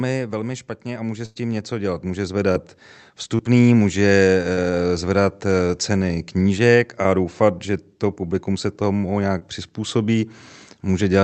velmi, velmi špatně a může s tím něco dělat. Může zvedat vstupný, může eh, zvedat eh, ceny knížek a doufat, že to publikum se tomu nějak přizpůsobí, může dělat